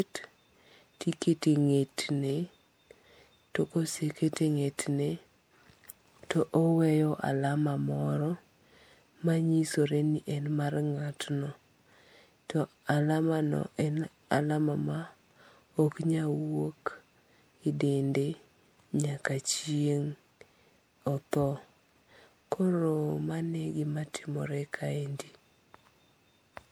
to ikete nge'tne, to kosekete nge'tne to oweyo alama moro manyisore ni en mar nga'tno to alamano en alama ma oknyal wuok e dende nyaka chieng' otho, koro mano e gimatimore kaendi.